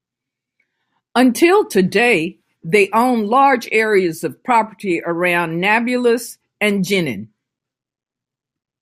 Until today they own large areas of property around Nablus and Jenin.